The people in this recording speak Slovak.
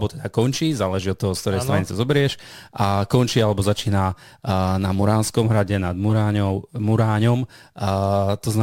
teda končí, záleží od toho, z ktorej strany stranice zoberieš. A končí alebo začína na Muránskom hrade nad Muráňou, Muráňom. A to